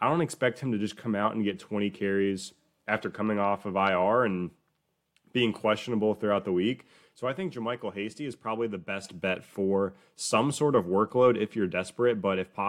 I don't expect him to just come out and get 20 carries after coming off of IR and being questionable throughout the week. So I think JaMycal Hasty is probably the best bet for some sort of workload if you're desperate. But if